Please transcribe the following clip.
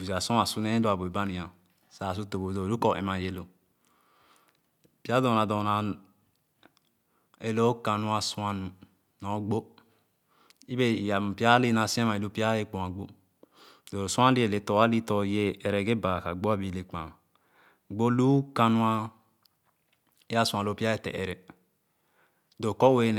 siga sor a sor nee loo a buē bani saasu tóbóh dóódóó Kor emayiloo pya dorna doma lu Kamu a sua nu nɔɔ gbo yebe yee pya ani naasi lu pya kpoa gbo doo doo Sar ani bee le tɔ̄ aniè tɔ̄ ibee ɛre Kɛ baaka gbo a bẽẽ ilekpaa gbo nu kanu a sua loo ya te ɛrɛ loo kɔ̃ue